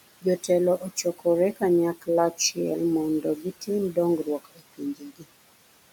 Jotelo ochokore kanyachiel mondo gitim dongruok e pinjegi.